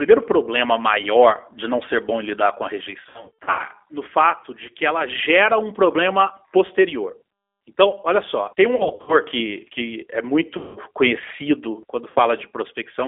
primeiro problema maior de não ser bom em lidar com a rejeição tá no fato de que ela gera um problema posterior. Então, olha só, tem um autor que, que é muito conhecido quando fala de prospecção,